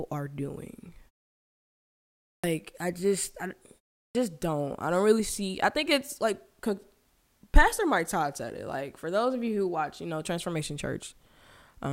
are doing like I just I, just don't. I don't really see. I think it's like Pastor Mike Todd said it. Like for those of you who watch, you know, Transformation Church